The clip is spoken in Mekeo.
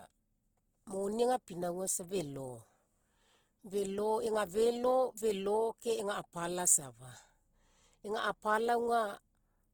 moni ega pinauga isa felo. Felo felo ega felo ke ega apala safa, ega apala auga,